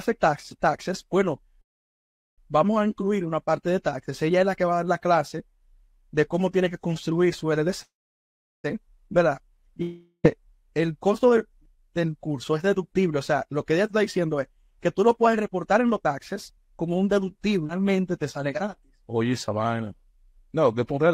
hace taxes, bueno, vamos a incluir una parte de taxes. Ella es la que va a dar la clase de cómo tiene que construir su LDC ¿verdad? Y dice, el costo del, curso es deductible, o sea, lo que ella está diciendo es que tú lo puedes reportar en los taxes como un deductible literalmente te sale gratis. Oye, esa vaina. No, que es un